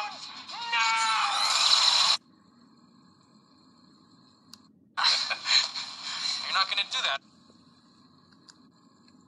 now! You're not gonna do that.